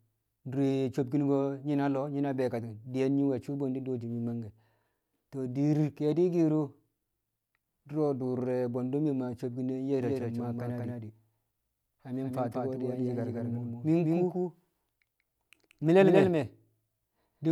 Dure so̱bki̱n ko̱ nyi̱ na lo̱o̱, nyi̱ na be̱e̱kati̱ng diyen nyi̱ we̱ suu bwe̱ndi̱, do̱o̱shi̱ nyi̱ mangke̱. Dir ke̱e̱di̱ ke̱ro̱ dṵro̱ dur re̱ bwe̱ndṵ maa sobkn nye̱r so̱ mmaa kanadi̱ na mi̱ faa tṵko̱ yang nyi̱kar mo̱. Mi̱ kuwo mi̱le̱ me̱ di̱